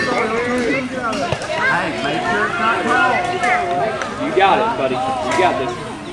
Hey, make sure it's not cold. You got it, buddy. You got